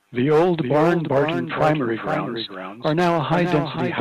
The old Barne Barton Primary grounds are now a high